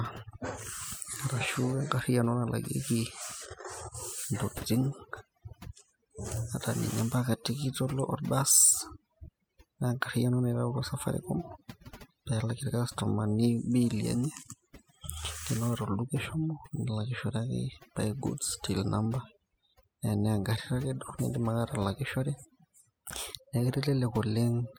arashu enkarriyiano nalakieki intokiting, ata ninye mpaka tikit orbaas, nengarriyiano naitautuo Safaricom pelakie irkastomani biili enye, tenaa olduka eshomo, nilakishore akeyie, buy goods till number. Na enaa egarri itakedo, nidim ake atalakishore. Neeku kitelelek oleng'